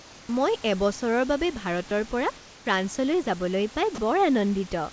মই এবছৰৰ বাবে ভাৰতৰ পৰা ফ্ৰান্সলৈ যাবলৈ পাই বৰ আনন্দিত৷